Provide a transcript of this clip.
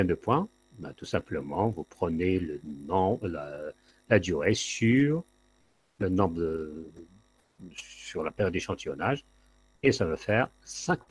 de points ben, Tout simplement, vous prenez le nom, la, durée sur le nombre de, sur la période d'échantillonnage, et ça va faire 5